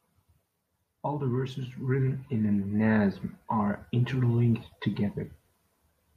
All the verses written in a Nazm are interlinked together.